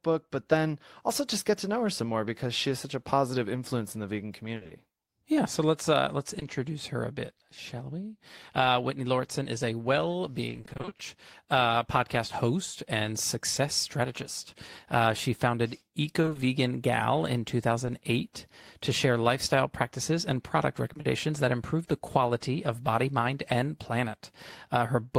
cookbook but then also just get to know her some more because she is such a positive influence in the vegan community yeah, so let's uh, let's introduce her a bit, shall we? Uh, Whitney Lauritsen is a well-being coach, uh, podcast host, and success strategist. Uh, she founded Eco Vegan Gal in 2008 to share lifestyle practices and product recommendations that improve the quality of body, mind, and planet. Uh, her books